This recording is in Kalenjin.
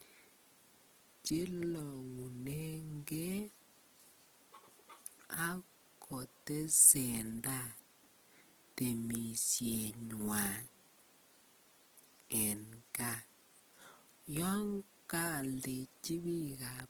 chelongunenge ak kotesenta temishenywan en kaa, yoon kaalda tukukab